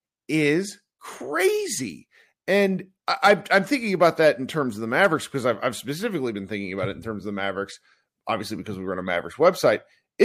is crazy. And I, am thinking about that in terms of the Mavericks because I've, I've specifically been thinking about it in terms of the Mavericks, obviously, because we run a Mavericks website.